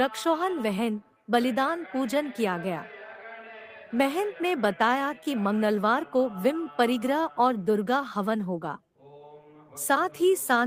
रक्षोहन वहन बलिदान पूजन किया गया महंत ने बताया कि मंगलवार को विम परिग्रह और दुर्गा हवन होगा साथ ही